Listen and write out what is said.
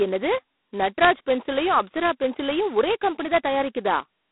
என்னது! நட்ராஜ் பென்சிலையும் அப்சரா பென்சிலையும் ஒரே கம்பெனி தான் தயாரிக்குதா!